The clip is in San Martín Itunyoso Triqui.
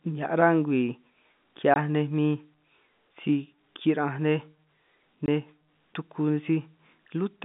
ra ngwii ki'hiaj nej min si kiran'anj nej nej tuku sij luta